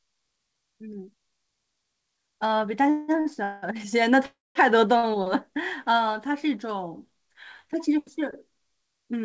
嗯，呃，比大象小一些，那太多动物了，呃，它是一种，它其实是，嗯，